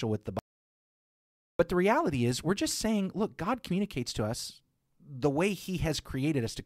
with the But the reality is, we're just saying, look, God communicates to us the way He has created us to